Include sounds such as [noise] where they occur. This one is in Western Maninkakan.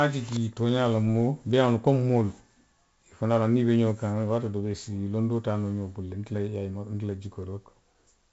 je bii tooňaalemu beeyaŋolu, komi moolu. i fanaŋ niŋ i be ňoŋ kaŋ. waatoo doo bi jee i silondoo taa noo ňoo bulu le nte la [unintelligible] nte la jikoo to